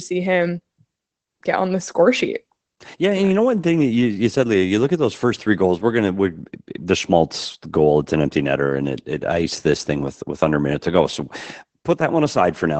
see him get on the score sheet. Yeah, and you know one thing that you, you said, Leah, you look at those first three goals. We're gonna we the Schmaltz goal. It's an empty netter, and it it iced this thing with with under a minute to go. So put that one aside for now.